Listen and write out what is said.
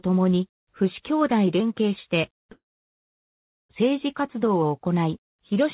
共に、不死兄弟連携して政治活動を行い、広